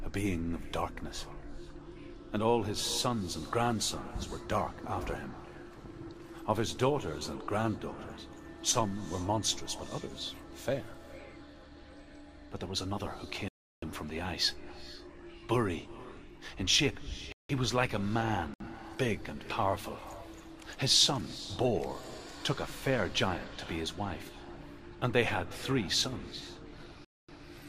a being of darkness, and all his sons and grandsons were dark after him. Of his daughters and granddaughters, some were monstrous, but others fair. But there was another who came from the ice, Buri. In shape, he was like a man, big and powerful. His son, Bor, took a fair giant to be his wife, and they had three sons.